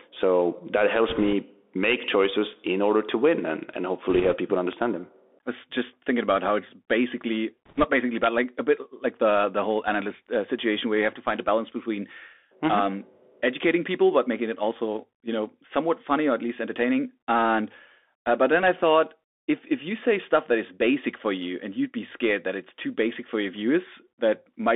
so that helps me make choices in order to win and, and hopefully help people understand them. I was just thinking about how it's basically not basically, but like a bit like the the whole analyst uh, situation where you have to find a balance between. Mm-hmm. Um, educating people, but making it also, you know, somewhat funny or at least entertaining. And uh, but then I thought, if if you say stuff that is basic for you and you'd be scared that it's too basic for your viewers that might